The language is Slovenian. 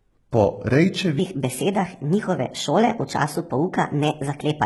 Po Rejčevih besedah njihove šole v času pouka ne zaklepajo.